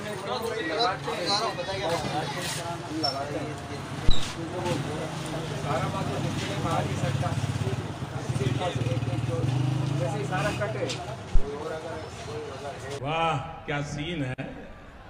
वाह क्या सीन है